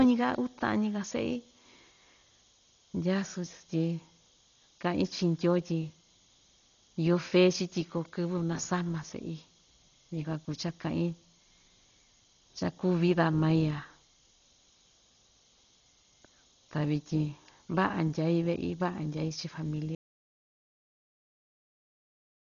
uutaꞌan‑nika seꞌi ndyaa sutyi kaꞌin chiꞌin ndyoo tyi iyo fee chi tyi koo kɨvɨ nasama seꞌi yukuan kuu cha‑kaꞌin chaa kuu vida maia ta, vityin vaꞌa ndyai veꞌi vaꞌa ndyai chii familie